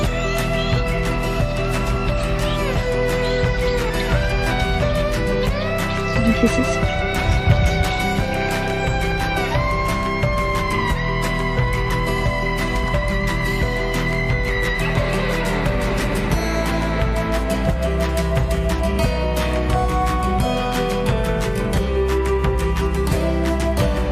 kisses